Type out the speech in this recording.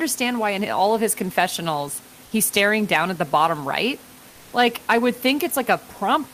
understand why in all of his confessionals he's staring down at the bottom right. Like I would think it's like a prompter.